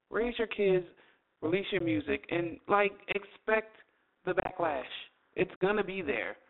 Raise your kids release your music, and like expect the backlash. It's gonna be there